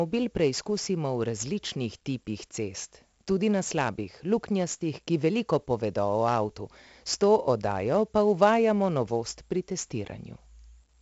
preizkusimo v različnih tipih cest, tudi na slabih, luknjastih, ki veliko povedo o avtu, s to oddajo pa uvajamo novost pri testiranju.